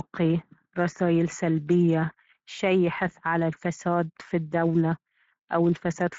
رسائل سلبية شي يحث على الفساد في الدولة أو الفساد